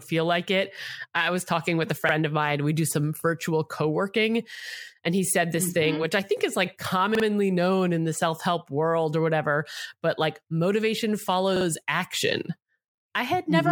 feel like it. I was talking with a friend of mine. We do some virtual co-working and he said this mm-hmm. thing, which I think is like commonly known in the self-help world or whatever, but like motivation follows action. I had never